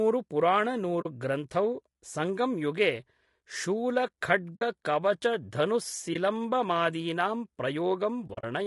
अकननूरुपुराणनूरुग्रन्थौ संगंयुगे शूलखड्गकवचधनुस्सिलम्बमादीनां प्रयोगं वर्णयतः।